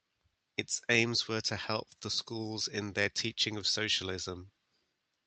Its aims were to help the schools in their teaching of Socialism.